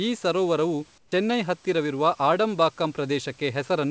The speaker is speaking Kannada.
ಈ ಸರೋವರವು ಚೆನ್ನೈ ಹತ್ತಿರವಿರುವ ಆಡಂಬಾಕ್ಕಂ ಪ್ರದೇಶಕ್ಕೆ ಹೆಸರನ್ನು